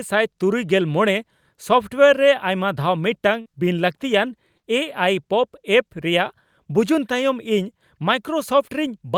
᱓᱖᱕ software ᱨᱮ ᱟᱭᱢᱟ ᱫᱷᱟᱣ ᱢᱤᱫᱴᱴᱟᱝ ᱵᱤᱱ ᱞᱟᱹᱠᱛᱤᱭᱟᱱ ᱮ ᱟᱭ ᱯᱚᱯᱚ ᱮᱹᱯ ᱨᱮᱭᱟᱜ ᱵᱩᱡᱩᱱ ᱛᱟᱭᱚᱢ ᱤᱧ ᱢᱟᱭᱠᱨᱳᱥᱚᱯᱷᱴ ᱨᱤᱧ